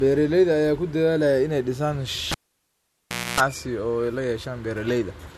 Beeralayda ayaa ku dadaalaya inay dhisaan ganacsi oo ay la yeeshaan beeralayda.